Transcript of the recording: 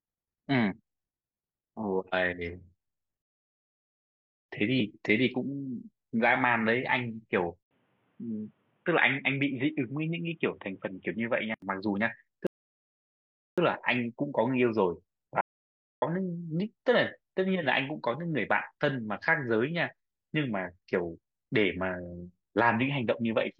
Ừ. Ủa, thế thì thế thì cũng dã man đấy anh kiểu ừm, tức là anh anh bị dị ứng với những cái kiểu thành phần kiểu như vậy nha mặc dù nha tức là anh cũng có người yêu rồi và có những, những tức là tất nhiên là anh cũng có những người bạn thân mà khác giới nha nhưng mà kiểu để mà làm những hành động như vậy